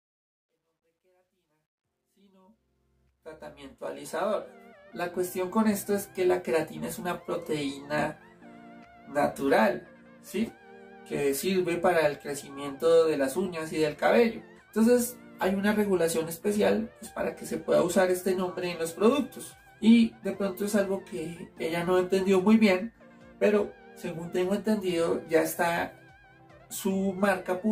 el nombre queratina, sino tratamiento alisador. La cuestión con esto es que la queratina es una proteína natural, ¿sí? Que sirve para el crecimiento de las uñas y del cabello. Entonces, hay una regulación especial pues, para que se pueda usar este nombre en los productos. Y de pronto es algo que ella no entendió muy bien, pero según tengo entendido ya está su marca